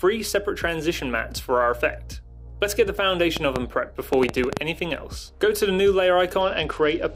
three separate transition mattes for our effect. Let's get the foundation of them prepped before we do anything else. Go to the new layer icon and create a